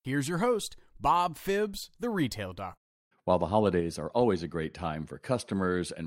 Here's your host, Bob Phibbs, the retail doc. While the holidays are always a great time for customers and